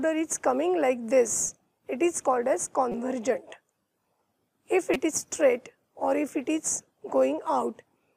is coming like this, it is called as convergent. If it is straight or if it is going out,